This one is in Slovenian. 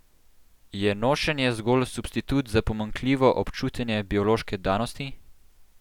Je nošenje zgolj substitut za pomanjkljivo občutenje biološke danosti?